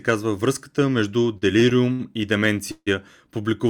казва Връзката между делириум и деменция, публикувана